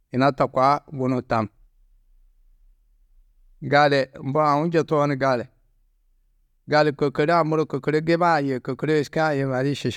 Yina to koa gunuũ tam. Gali mbo aũ njetoo ni gali. Gali kôkore-ã muro kôkore giba-ã yê kôkore êske-ã yê mamnu šiša.